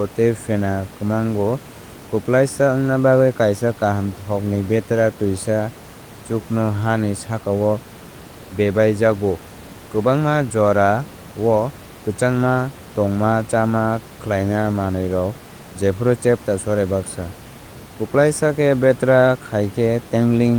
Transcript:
tei fena kwmango. Kwplaisa wngna bagwi kaisa kahamthokni betra twisa chuknohani sakao bebaijago. Kwbangma jorao kwchangma tongmachama khlaina manwirok jephru chepta sor bai baksa. Kwplaisa khe betra khai khe tangling